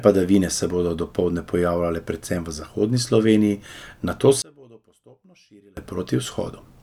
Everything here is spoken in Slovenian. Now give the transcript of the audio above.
padavine se bodo dopoldne pojavljale predvsem v zahodni Sloveniji, nato se bodo postopno širile proti vzhodu.